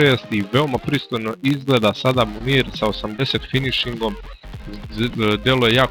i veoma pristojno izgleda sada Munir sa 80 finishingom, delo je jako